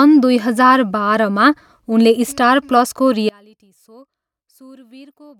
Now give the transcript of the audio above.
सन् दुई हजार बाह्रमा उनले स्टार प्लसको रियालिटी सो सुरवीरको